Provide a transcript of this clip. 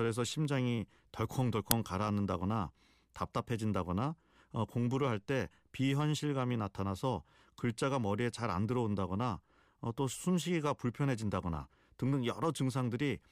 심장이 덜컹덜컹 가라앉는다거나 답답해진다거나 어, 공부를 할 때 비현실감이 나타나서 글자가 머리에 잘 안 들어온다거나 어, 또 숨쉬기가 불편해진다거나 등등 여러 증상들이